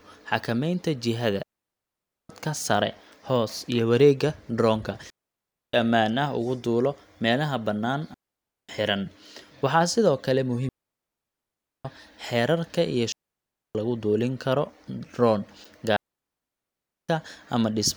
xakameynta jihadaiyo socodka sare, hoos, iyo wareegga drone ka, ammaan ah ugu duulo meelaha banaan xiran. Waxaa sidoo kale muhiim xeerarka iyo lagu duulin karo drone, gaar ama